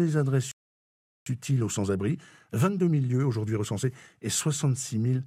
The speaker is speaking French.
les adresses utiles aux sans-abri, 22 000 lieux aujourd'hui recensés et 66 000